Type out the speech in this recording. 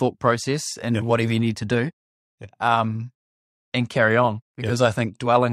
thought process and yeah. whatever you need to do, yeah. um, and carry on. Because I think dwelling